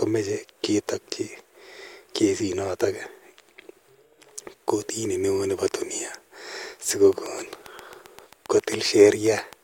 mache ketakchi kesinotok kotini neo nepo dunia si kokon kotil sheria